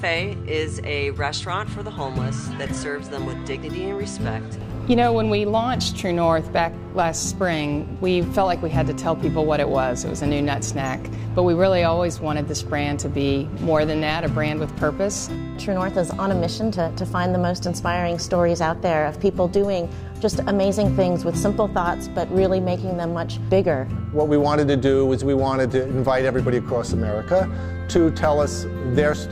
Cafe is a restaurant for the homeless that serves them with dignity and respect. You know, when we launched True North back last spring, we felt like we had to tell people what it was. It was a new nut snack, but we really always wanted this brand to be more than that, a brand with purpose. True North is on a mission to, to find the most inspiring stories out there of people doing just amazing things with simple thoughts, but really making them much bigger. What we wanted to do was we wanted to invite everybody across America to tell us their